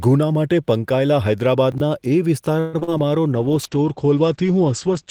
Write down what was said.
ગુના માટે પંકાયેલા હૈદરાબાદના એ વિસ્તારમાં અમારો નવો સ્ટોર ખોલવાથી હું અસ્વસ્થ